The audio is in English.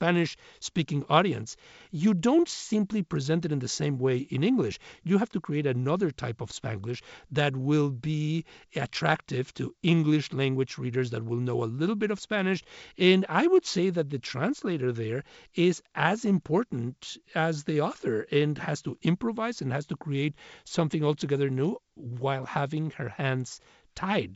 Spanish speaking audience, you don't simply present it in the same way in English. You have to create another type of Spanglish that will be attractive to English language readers that will know a little bit of Spanish. And I would say that the translator there is as important as the author and has to improvise and has to create something altogether new while having her hands tied